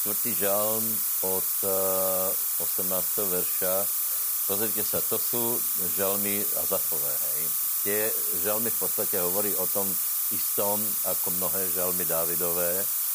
žalm od 18. Eh, verša, pozrite se, to jsou žalmy Azafové, hej tie žalmy v podstatě hovorí o tom istom, ako mnohé žalmy Dávidové, eh,